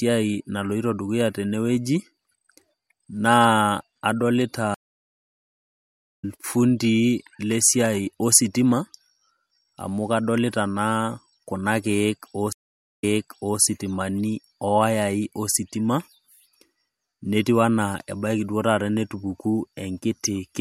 esiai naloito dukuya tene wueji, naa adolita esiai oo iltung'anak lo sitima, amu kadolita naa kuna keek o isitimani, o iwayai o sitima, netiu anaa ebaiki duo taata netupukuo enkiti